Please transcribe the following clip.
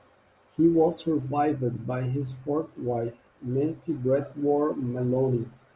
He was survived by his fourth wife, Nancy Breetwor-Malone.